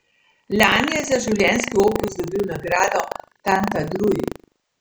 Lani je za življenjski opus dobil nagrado tantadruj.